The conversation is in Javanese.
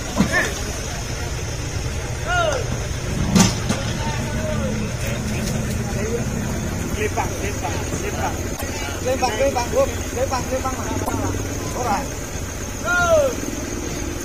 lên bằng lên bằng luôn lên bằng lên bằng mà ông ra có rồi